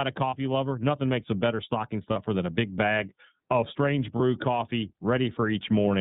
got a coffee lover, nothing makes a better stocking stuffer than a big bag of Strange Brew coffee ready for each morning.